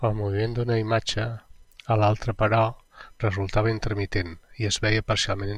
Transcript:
El moviment d'una imatge a l'altra però, resultava intermitent i es veia parcialment